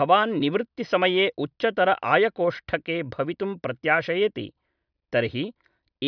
भवान् निवृत्तिसमये उच्चतर आयकोष्ठके भवितुं प्रत्याशयति तर्हि